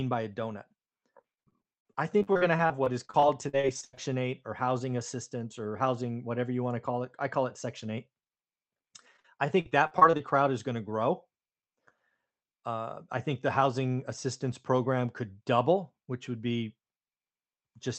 by a donut? I think we're going to have what is called today Section 8 or housing assistance or housing, whatever you want to call it. I call it Section 8. I think that part of the crowd is going to grow. Uh, I think the housing assistance program could double, which would be just